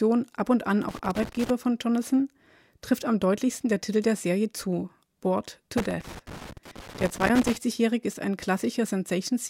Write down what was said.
ab und an auch Arbeitgeber von Jonathan, trifft am deutlichsten der Titel der Serie zu, Bored to Death. Der 62-Jährige ist ein klassischer Sensation